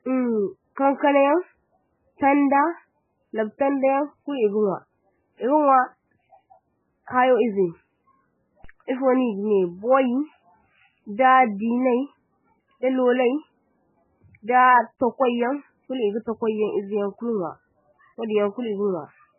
in kaŋkaŋa yan, taŋda, labtaŋda yaŋ kulu iga nwa, iga nwa s hayo ize ifo niga ne boyi, da ji nai, da lolai da takwai yan kulu iga takwai yaŋ ize yaŋ kulu nwa, wadinyaŋ kulu igi nwa.